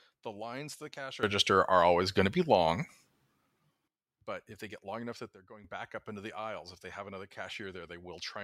The lines to the cash register are always going to be long, but if they get long enough that they're going back up into the aisles, if they have another cashier there, they will try